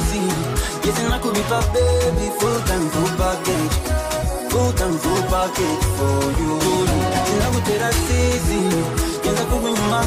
Getting baby Full time, full package Full time, full package for you that's easy my